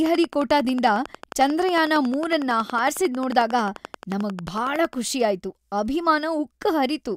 ಶ್ರೀಹರಿಕೋಟಾದಿಂದ ಚಂದ್ರಯಾನ-‌ಮೂರನ್ನ ಹಾರ್ಸಿದ್ ನೋಡ್ದಾಗ ನಮಗ್ ಭಾಳ ಖುಷಿಯಾತು‌, ಅಭಿಮಾನ ಉಕ್ಕ್‌ಹರೀತು.